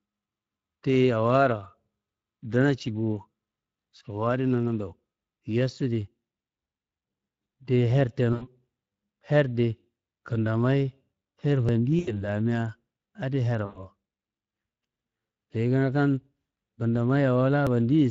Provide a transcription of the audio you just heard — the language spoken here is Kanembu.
tiyi aworo ndina ci bo. Sofowo adi nangando, yestu di tiyi her tenu. Her di kentamayi her fandiyiyen damia adi herrawo. Dayi kanaa kan kentamayi awo la fandiyiyeyi